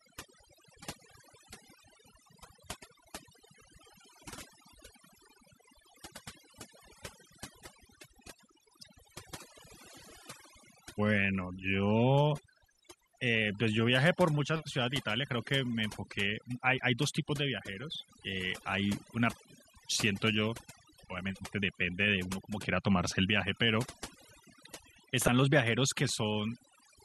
Bueno, yo, eh, pues yo viajé por muchas ciudades de Italia, creo que me enfoqué, hay, hay dos tipos de viajeros, eh, hay una, siento yo, obviamente depende de uno como quiera tomarse el viaje, pero están los viajeros que son